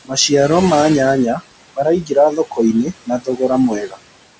maciaro ma nyanya maraingira thoko-inĩ na thogora mwega